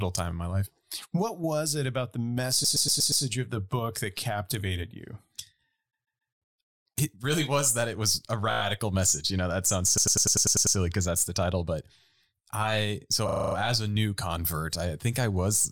time in my life. What was it about the message of the book that captivated you? It really was that it was a radical message. You know, that sounds silly because that's the title, but I so as a new convert, I think I was